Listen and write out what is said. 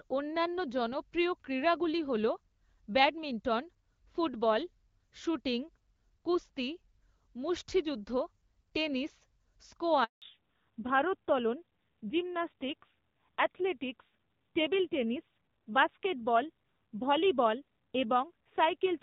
অন্যান্য জনপ্রিয় ক্রীড়াগুলি হল ব্যাডমিন্টন, ফুটবল, শুটিং, কুস্তি, মুষ্ঠিযুদ্ধ, টেনিস, স্কোয়াশ, ভারোত্তোলন, gymnastics, athletics, table tennis, basketball, volleyball এবং সাইকেল